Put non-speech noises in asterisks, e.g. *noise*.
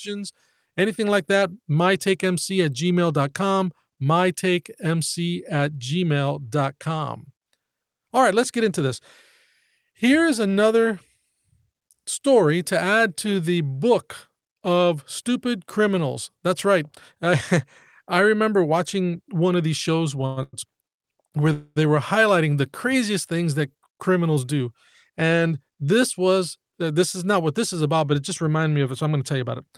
questions, anything like that. MyTakeMC at gmail.com. MyTakeMC at gmail.com. All right, let's get into this. Here's another story to add to the book of stupid criminals. That's right. I, *laughs* I remember watching one of these shows once where they were highlighting the craziest things that criminals do. And this was uh, this is not what this is about, but it just reminded me of it, so I'm going to tell you about it.